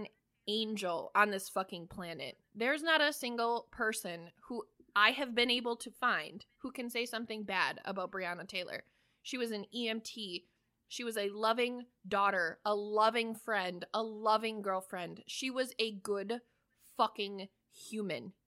angel on this fucking planet. There's not a single person who I have been able to find who can say something bad about Breonna Taylor. She was an EMT. She was a loving daughter, a loving friend, a loving girlfriend. She was a good fucking human,